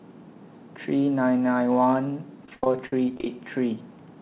three nine nine one four three eight three